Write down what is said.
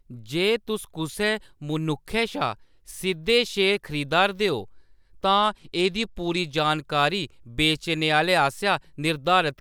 जे तुस कुसै मनुक्खै शा सिद्‌धे शेयर खरीदा'रदे ओ , तां एह्‌‌दी पूरी जानकारी बेचने आह्‌‌ले आसेआ निर्धारत